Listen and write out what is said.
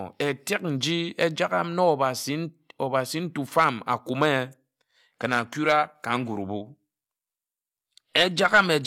etek nji Ejagham na obhasi ntufam akume ken akura ka nkurubu ejagham